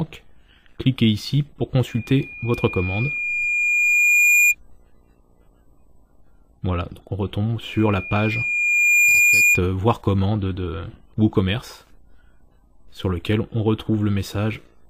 banque. Cliquez ici pour consulter votre commande. Voilà, donc on retombe sur la page, en fait, euh, voir commande » de, de, WooCommerce, sur lequel on retrouve le message